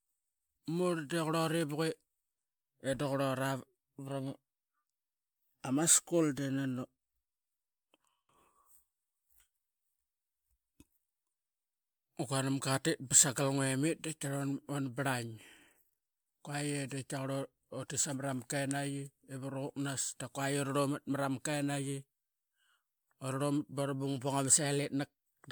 Murl de qurlut ivuk, i duqurlut prama a school de nani guanamga qatit ba sangal ngua imit da qa tiaqarl ura brlaing da kua de qaitaqarl utit samarama kenaiqi ip uruquknas, dura rlumat marama kenaiqi urarlumat bura bungbung ama selitnak,